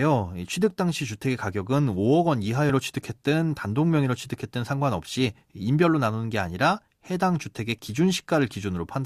취득 당시 주택의 가격은 5억 원 이하여야 명의로 취득했든 단독 명의로 취득했든 상관없이 인별로 나누는 게 아니라 해당 주택의 기준 시가를 기준으로